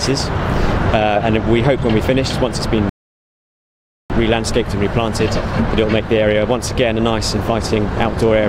defences, uh, and we hope when we finish, once it's been re-landscaped and replanted, that it'll make the area once again a nice, and inviting outdoor area